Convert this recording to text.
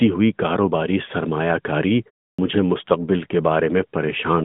ہوئی کاروباری سرمایہ کاری مجھے مستقبل کے بارے میں پریشان